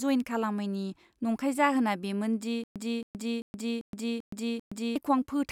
जइन खालामैनि नंखाय जाहोना बेमोन दि जायखौ आं